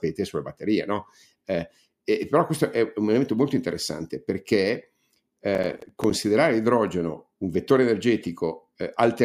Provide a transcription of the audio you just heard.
sapete, sulle batterie. No? Eh, e, però questo è un elemento molto interessante perché eh, considerare l'idrogeno un vettore energetico eh,